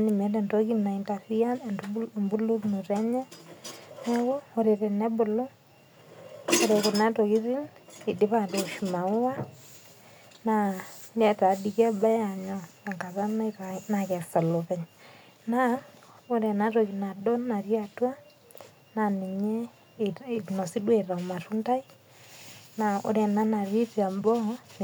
meeta entoki naa interfere embulunoto enye. Neeku ore tenebulu ore kuna tokitin idipa atoosh ii maua naa neeta doii kebaya nyoo? Enkata nakes olepeny. Naa ore ena toki nado naati atua naa ninye inosi duo aitaa ormatundai. Naa ore ena naati teboo